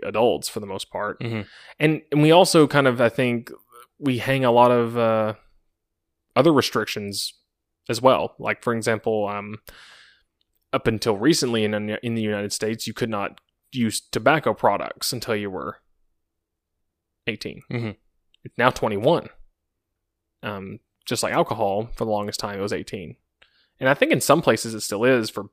adults for the most part. Mm-hmm. And, and we also kind of, I think, we hang a lot of uh, other restrictions as well. Like, for example, um, up until recently in in the United States, you could not use tobacco products until you were 18. Mm-hmm. It's now 21. Um, just like alcohol, for the longest time, it was 18. And I think in some places it still is for